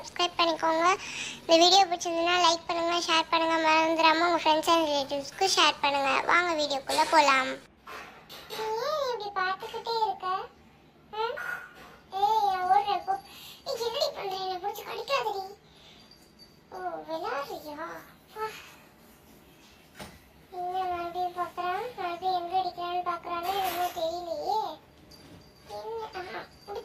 subscribe பண்ணிக்கோங்க இந்த video பிடிச்சிருந்ததுன்னா லைக் பண்ணுங்கள் ஷேர் பண்ணுங்கள் மறந்துடாமல் உங்கள் ஃப்ரெண்ட்ஸ் அண்ட் ரிலேட்டிவ்ஸ்க்கு ஷேர் பண்ணுங்கள் வாங்க வீடியோக்குள்ளே போகலாம் இப்படி பார்த்துக்கிட்டே இருக்க ஏய் நான் பண்ணுறேன் என்னை பிடிச்சி கடிக்காதடி ஓ விளாடுறியா